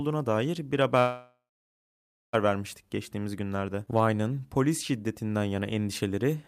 olduğuna dair bir haber vermiştik geçtiğimiz günlerde. Wine'ın polis şiddetinden yana endişeleri